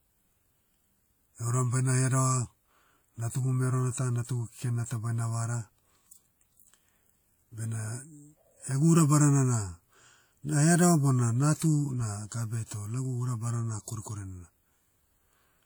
nauram baina headava, natugu merona ta natugu keken na ta baina vara, bena, egu ura badana na, na headava bona natu na gabe toh lagu ura badana korikorina na,